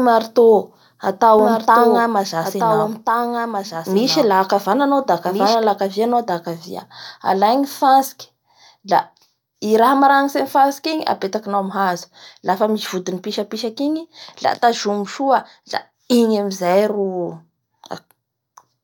marto, atao amin'ny tagna mazatsy anao misy a akavana anao da akavana, la kavia anao da akavia, da alay ny fantsiky a i raha marangitry amin'ny fantsiky igny apetakinao amin'ny hazo la i vodiny pisapisaky igny a tazomy soa igny amizay ro